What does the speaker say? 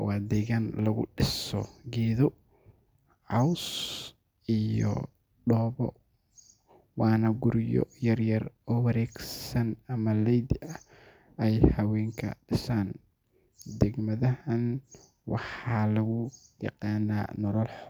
wa degan lagudiso coos iyo dobo ama guriyo yaryar oo waregsan, ama lidi ah oo ay hawenku disan, dagmadahan waxa laguyagana nolol